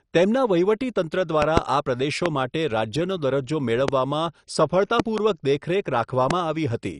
તેમના વહીવટીતંત્ર દ્વારા આ પ્રદેશો માટે રાજ્યનો દરજ્જો મેળવવામાં સફળતાપૂર્વક દેખરેખ રાખવામાં આવી હતી.